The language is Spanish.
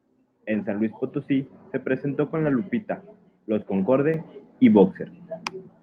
En San Luis Potosí se presentó con La Lupita, Los Concorde y Boxer.